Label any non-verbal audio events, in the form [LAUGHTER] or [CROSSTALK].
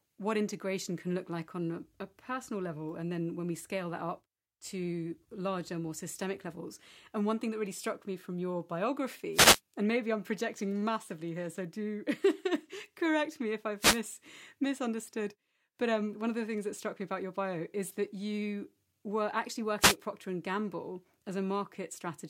what integration can look like on a, a personal level and then when we scale that up to larger, more systemic levels. And one thing that really struck me from your biography, and maybe I'm projecting massively here, so do [LAUGHS] correct me if I've mis- misunderstood. But um, one of the things that struck me about your bio is that you were actually working at Procter and Gamble as a market strategy